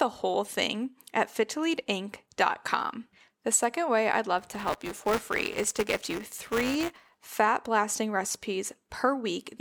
the whole thing at fittoleadinc.com. The second way I'd love to help you for free is to gift you three fat blasting recipes per week.